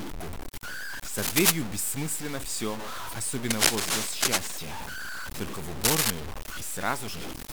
шибку? За дверью бессмысленно все, особенно возглас счастья. Только в уборную и сразу же